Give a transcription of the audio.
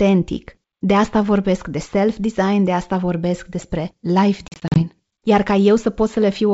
autentic. De asta vorbesc de self-design, de asta vorbesc despre life design. Iar ca eu să pot să le fiu